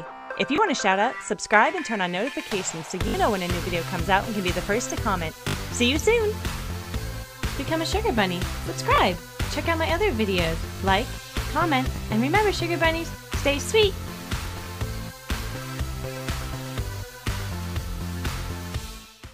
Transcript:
If you want a shout out, subscribe and turn on notifications so you know when a new video comes out and can be the first to comment. See you soon! Become a Sugar Bunny, subscribe, check out my other videos, like, comment, and remember Sugar Bunnies, stay sweet!